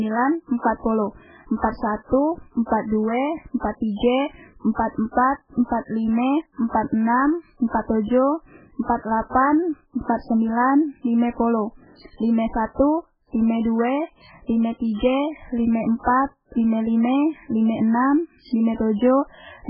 sembilan empat polo empat satu empat due empat tige empat empat empat lime empat enam empat tojo empat lapan empat sembilan lime polo lime satu lime due lime tige lime empat lime lime lime enam lime tojo